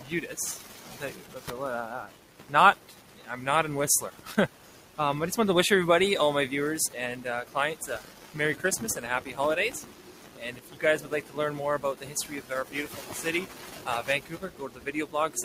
Arbutus. Not, I'm not in Whistler. um, I just wanted to wish everybody, all my viewers and uh, clients, a Merry Christmas and Happy Holidays. And if you guys would like to learn more about the history of our beautiful city, uh, Vancouver, go to the video blog